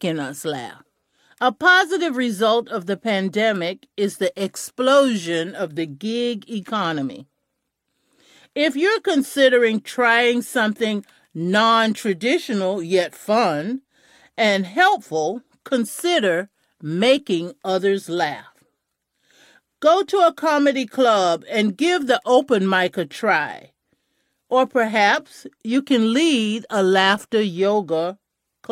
us laugh. A positive result of the pandemic is the explosion of the gig economy. If you're considering trying something non traditional yet fun and helpful, consider making others laugh. Go to a comedy club and give the open mic a try. Or perhaps you can lead a laughter yoga